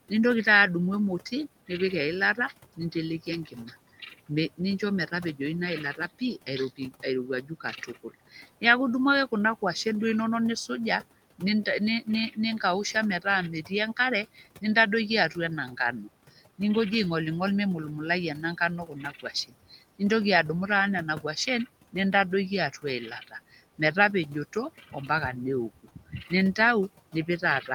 Nintoki taa adumu emoti nipik eilata ninteleki enkima ninjo metapejoyu ina ilata pii airopi airowuaju katukul. Neeku idumu ake kuna kwashen duake duo inonok nisuja, ninkausha metaa metii enkare, nintadoiki atua ena ng'ano ning'oji aing'oling'ol mimulmulai ena ng'ano kuna kwashen, nintoki adumu taata nena kwashen nintadoiki atau eilata metapejoto o mpaka neoku nintayu nipik taata